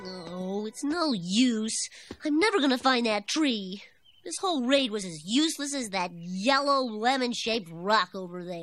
It's no use. I'm never gonna find that tree. This whole raid was as useless as that yellow lemon shaped rock over